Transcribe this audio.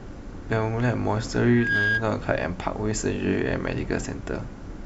Carmelite Monastery Hollandse Club and Parkway Surgery and Medical Centre